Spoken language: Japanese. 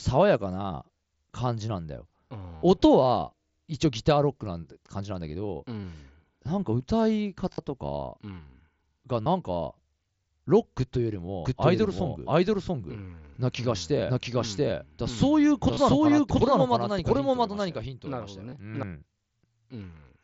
爽やかな感じなんだよ、うん、音は一応ギターロックなんて感じなんだけど、うん、なんか歌い方とかがなんかロックというよりもアイドルソングな気がして、うん、だそういうことなのかなってこれもまた何かヒントを得ましたよなるほどねうん、うん、